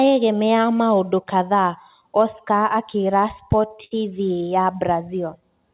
"Kurayegemea maũndu kadhaa," Oscar akiira Sportv ya Brazil.